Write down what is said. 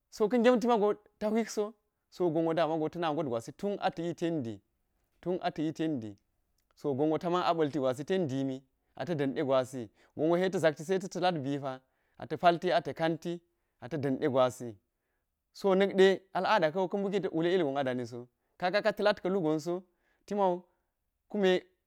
so ka̱ gemti ma̱go ta̱ huikso, so gonwo damago ta̱na̱ got gwasi tun ata̱yi tendi, tun ata̱yi tendi so gonwo ta̱ ma̱n apa̱lti gwasi tenɗimi ata̱ ɗanɗe gwasi, gonwo ata̱ zakti zai sa̱ ta̱la̱t bipa̱, ata̱ pa̱lte ata̱ ka̱nti, ata̱ ɗanɗe gwa̱si. So na̱kde al'aɗa ka̱wu ka̱ buki ta̱k idute ilgon a̱ ɗaniso, ka̱ga̱ ka̱ ta̱la̱t kalu gonso, tima̱u kuma